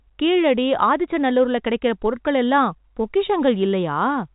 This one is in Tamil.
கீழடி, ஆதிச்சநல்லூர்ல கிடைக்கிற பொருட்கள் எல்லாம் பொக்கிஷங்கள் இல்லையா?